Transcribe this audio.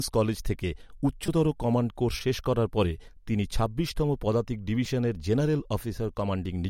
college থেকে উচ্চতর command course শেষ করার পরে তিনি ছাব্বিশতম পদাতিক ডিভিশনের জেনারেল অফিসার কমান্ডিং